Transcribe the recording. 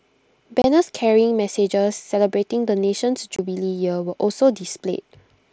banners carrying messages celebrating the nation's jubilee year were also displayed